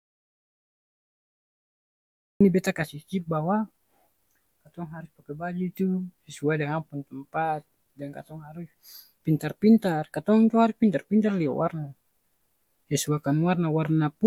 ini beta kasih cip bahwa katong harus pake baju tu sesuai deng akang pung tempat, deng katong tu harus pintar-pintar lia warna. Sesuaikan warna, warna